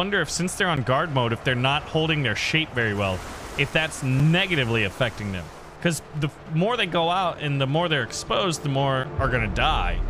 wonder if since they're on guard mode, if they're not holding their shape very well, if that's negatively affecting them. Because the more they go out and the more they're exposed, the more are going to die